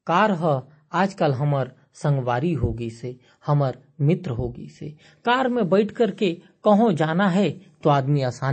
कर हर आज कल हमर संगवारी होगिस है हमर मित्र होगाइस है। कार में बैठ कर कही जाना है तो आदमी जा सकत है